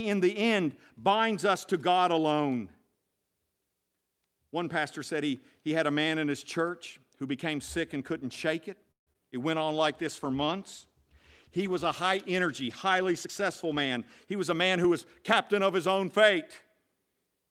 in the end binds us to God alone. One pastor said he, he had a man in his church who became sick and couldn't shake it. It went on like this for months. He was a high energy, highly successful man. He was a man who was captain of his own fate.